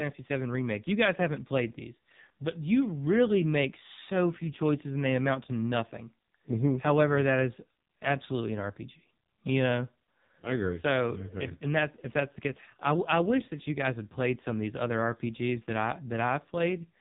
Fantasy VII remake. You guys haven't played these, but you really make so few choices and they amount to nothing. Mm-hmm. However, that is absolutely an RPG. You know. I agree. So, I agree. if and that's if that's the case, I, I wish that you guys had played some of these other RPGs that I that I've played